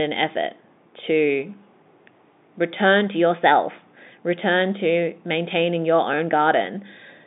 an effort to return to yourself return to maintaining your own garden